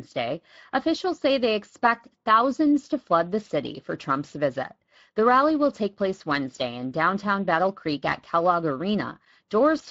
Wednesday. Officials say they expect thousands to flood the city for Trump's visit. The rally will take place Wednesday in downtown Battle Creek at Kellogg Arena. Doors